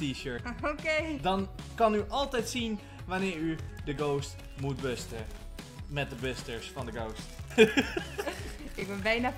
t-shirt. Oké. Dan kan u altijd zien wanneer u de ghost moet busten. Met de busters van de ghost. ik ben bijna